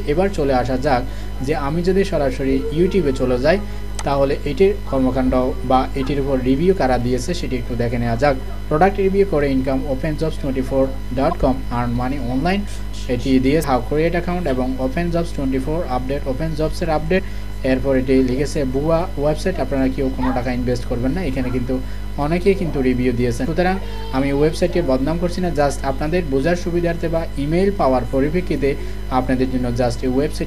এবার চলে আসা যাক যে আমি যদি সরাসরি ইউটিউবে চলে যাই তাহলে এটির কর্মকাণ্ড বা এটির উপর রিভিউ কারা দিয়েছে সেটি একটু দেখে নেওয়া যাক প্রোডাক্ট রিভিউ করে income open jobs twenty four dot com earn money online এটি দিয়েছে হাউ ক্রিয়েট অ্যাকাউন্ট এবং open jobs twenty four update ওপেন জবসের আপডেট এরপর এটি লিখেছে ভুয়া ওয়েবসাইট আপনারা কেউ কোনো টাকা ইনভেস্ট করবেন না এখানে কিন্তু অনেকেই কিন্তু রিভিউ দিয়েছেন সুতরাং আমি ওয়েবসাইটে বদনাম করছি না জাস্ট আপনাদের বোঝার সুবিধার্থে বা ইমেল পাওয়ার পরিপ্রেক্ষিতে আপনাদের জন্য জাস্ট এই ওয়েবসাইটটি